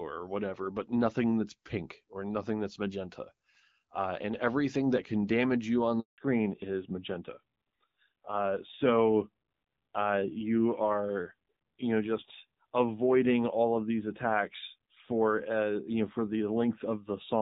or whatever, but nothing that's pink or nothing that's magenta. Uh, and everything that can damage you on screen is magenta. Uh, so uh, you are you know just avoiding all of these attacks for uh, you know for the length of the